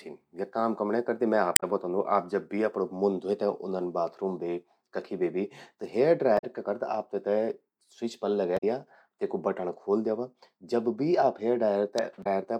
या काम कमण्ये करदि मैं आपते बतौंदू। आप जबभि अपणु मुन ध्वे ते ऊंदन बाथरूम बे, कखि के भी। त हेयर ड्रायरक्या करद, आप तेते स्विच पर लगे द्या, तेकु बटण ख्वोल द्यावा। जब भी आप हेयर ड्रायर ते ड्रायर ते